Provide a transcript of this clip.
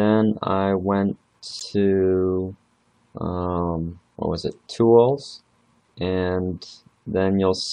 then I went to um, what was it tools and then you'll